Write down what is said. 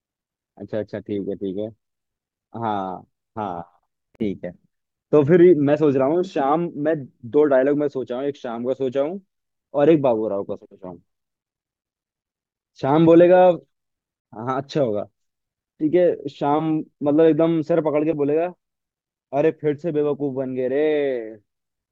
अच्छा अच्छा ठीक है ठीक है हाँ हाँ ठीक है तो फिर मैं सोच रहा हूँ शाम मैं दो डायलॉग मैं सोचा हूँ एक शाम का सोचा हूँ और एक बाबू राव का सोचा हूँ शाम बोलेगा हाँ अच्छा होगा ठीक है शाम मतलब एकदम सर पकड़ के बोलेगा अरे फिर से बेवकूफ बन गए रे